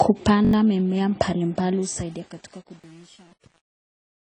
Kupanda mimea mbalimbali husaidia katika kudumisha bioanuwai.